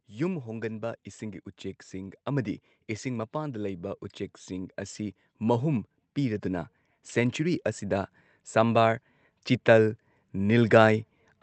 ꯌꯨꯝꯍꯣꯡꯒꯟꯕ ꯏꯁꯤꯡꯒꯤ ꯎꯆꯦꯛꯁꯤꯡ ꯑꯃꯗꯤ ꯏꯁꯤꯡ ꯃꯄꯥꯟꯗ ꯂꯩꯕ ꯎꯆꯦꯛꯁꯤꯡ ꯑꯁꯤ ꯃꯍꯨꯝ ꯄꯤꯔꯗꯨꯅ, ꯁꯦꯡꯆꯨꯔꯤ ꯑꯁꯤꯗ ꯁꯥꯝꯕꯔ, ꯆꯤꯇꯥꯜ, ꯅꯤꯜꯒꯥꯏ ꯑꯃꯁꯨꯡ